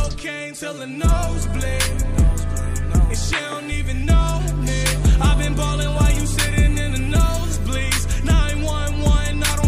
a nosebleed.